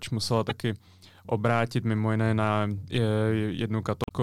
musela taky obrátit mimo jiné na eh, jednu katolickou